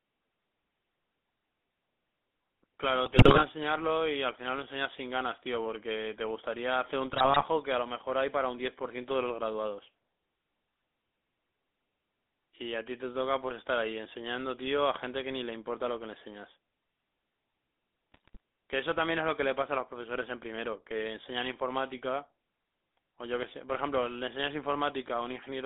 claro, te toca enseñarlo y al final lo enseñas sin ganas, tío, porque te gustaría hacer un trabajo que a lo mejor hay para un 10% de los graduados. Y a ti te toca pues estar ahí enseñando, tío, a gente que ni le importa lo que le enseñas. Que eso también es lo que le pasa a los profesores en primero, que enseñan informática, o yo qué sé, por ejemplo, le enseñas informática a un ingeniero